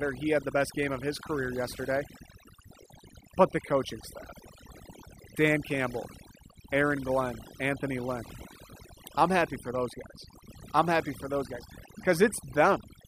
He had the best game of his career yesterday. But the coaching staff, Dan Campbell, Aaron Glenn, Anthony Lynn, I'm happy for those guys. I'm happy for those guys because it's them